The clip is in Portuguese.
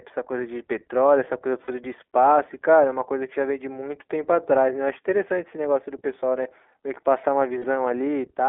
por essa coisa de petróleo, essa coisa toda de espaço, e cara, é uma coisa que já vem de muito tempo atrás, né? Eu acho interessante esse negócio do pessoal, né, meio que passar uma visão ali e